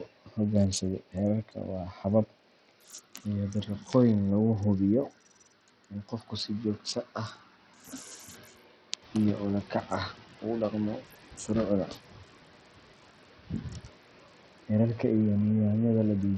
hoggaansado xeerarka waa habab iyo dariiqooyin lagu hubiyo in qofku si joogto ah iyo ula kac ah ugu dhaqmo shuruucda, xeerarka, iyo nidaamyada la